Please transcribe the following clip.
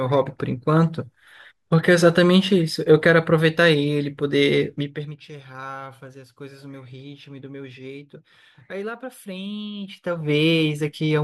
meu hobby por enquanto. Porque é exatamente isso. Eu quero aproveitar ele, poder me permitir errar, fazer as coisas no meu ritmo e do meu jeito. Aí lá pra frente, talvez, daqui a